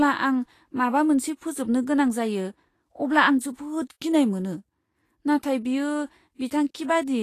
आं माबा मोनसे फोजोबनो गोनां जायो, अब्ला आं जोबोद गिनाय मोनो, नाथाय बेयो बिथांखि बादियै